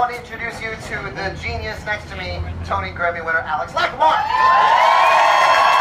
want to introduce you to the genius next to me, Tony Grammy winner Alex Lacamoire.